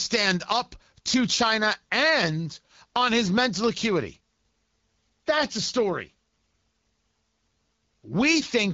stand up to China and on his mental acuity. That's a story. We think